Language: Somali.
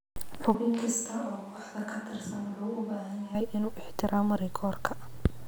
Xubin kasta oo kooxda ka tirsan wuxuu u baahan yahay inuu ixtiraamo rikoorka.